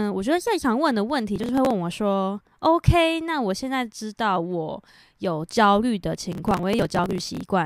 嗯，我觉得最常问的问题就是会问我说：“OK，那我现在知道我有焦虑的情况，我也有焦虑习惯，